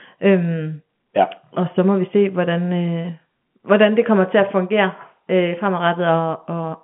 øh, ja. og så må vi se, hvordan, øh, hvordan det kommer til at fungere øh, fremadrettet, og, og